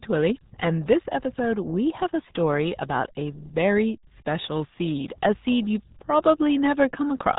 Twilley. And this episode, we have a story about a very special seed, a seed you've probably never come across,